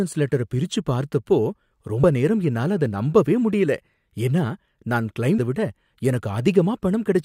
லெட்டர பிரிச்சுப் பார்த்தப்போ ரொம்ப நேரம் என்னால அத நம்பவே முடியல, ஏன்னா நான் கிளெய்ம் விட எனக்கு அதிகமா பணம்